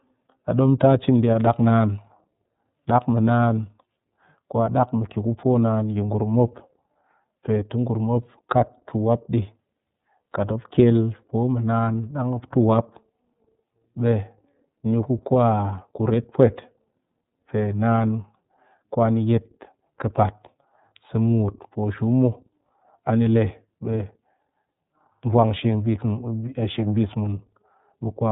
A dom ta cin di dak naan dak mɨ naan kwa dak mi ki ku poo naan yi ngurum mop pe te ngurum mop kat tuwap di kat mop kyel poo mɨ naan dang mop tuwap kat mop kyel poo mɨ naan dang mop tuwap be bi ni ku kuret pwet pe naan kwa ni yet kɨpat sa muut pu shum mu ani le be vwang shikbis mun be